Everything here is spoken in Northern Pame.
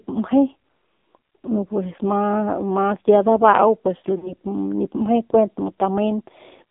meje pues, mas, mas ya dabau nip mje pues mas ya dabau nip mje kuent mu u tamenkuent